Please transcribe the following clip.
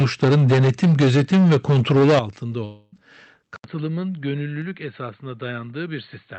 kuruluşların denetim, gözetim ve kontrolü altında katılımın gönüllülük esasına dayandığı bir sistemdir.